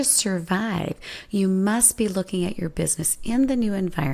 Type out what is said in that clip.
survive, you must be looking at your business in the new environment